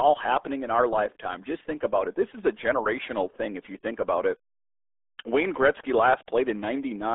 all happening in our lifetime. Just think about it. This is a generational thing if you think about it. Wayne Gretzky last played in 99